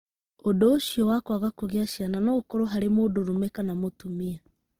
Ũndũ ũcio wa kwaga kũgĩa ciana no ũkorũo harĩ mũndũrũme kana mũtumia.